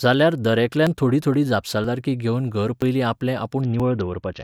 जाल्यार दरेकल्यान थोडी थोडी जापसालदारकी घेवन घर पयलीं आपले आपूण निवळ दवरपाचें.